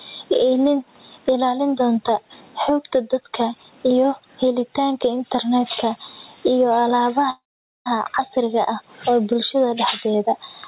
in ilalindonta xogta dadka iyo xelitanka internet iyo alabaha casriga ah ee bulshada daxdeda,